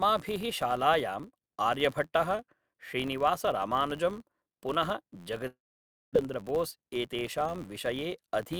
अस्माभिः शालायाम् आर्यभट्टः श्रीनिवासरामानुजं पुनः जगदीशचंद्र बोस् एतेषां विषये